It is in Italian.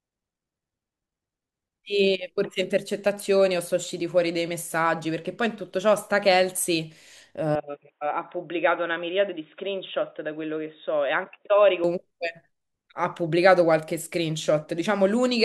Sì, forse intercettazioni o sono usciti fuori dei messaggi, perché poi in tutto ciò sta Kelsey eh, ha pubblicato una miriade di screenshot da quello che so e anche Tori comunque ha pubblicato qualche screenshot, diciamo l'unica